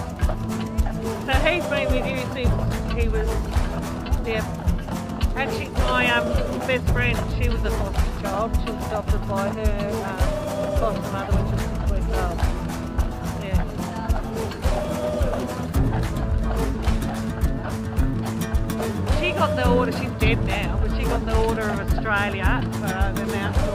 he's been with you since he was, yeah. Actually, my um, best friend, she was a foster child. She was adopted by her um, foster mother, which was quite well. Yeah. She got the order, she's dead now, but she got the Order of Australia for uh, the mouthful